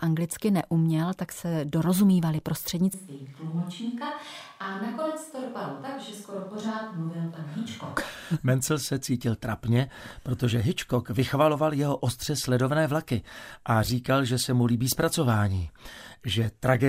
anglicky neuměl, tak se dorozumívali prostřednictvím tlumočníka a nakonec to dopadlo tak, že skoro pořád mluvil pan Hitchcock. Mencel se cítil trapně, protože Hitchcock vychvaloval jeho ostře sledované vlaky a říkal, že se mu líbí zpracování, že